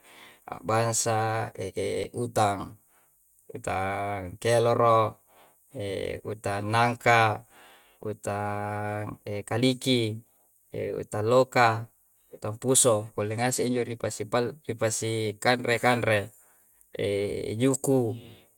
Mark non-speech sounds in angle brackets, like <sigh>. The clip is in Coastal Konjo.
abbansa <hesitation> utang, utang <hesitation> keloro, <hesitation> utang nangka, utang <hesitation> kaliki, utang loka, utang puso. Kulle ngase' injo ripasi pallu, ripasi kanre kanre. <hesitation> juku',